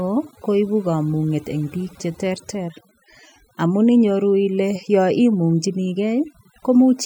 koibu kamung'et eng piik che terter. Amun iyoru ile yoimung'chinigei imuch